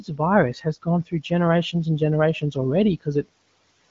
this virus has gone through generations and generations already because it,